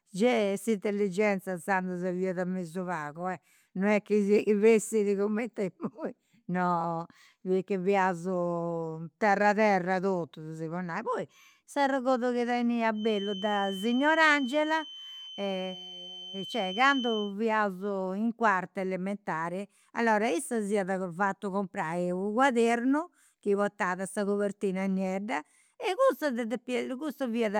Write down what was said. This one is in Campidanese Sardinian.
gei s'intelligenza inzandus fiat mesu pagus, eh, non est chi siat chi fessit cumenti imui, no fiaus terra terra totus, si podit nai, poi s'arregodu chi tenia bellu de signora Angela cioè candu fiaus in cuarta elementari, allora, issa si iat fatu comporai u' quadernu chi portat sa copertina niedda e cussa depia, cussa fiat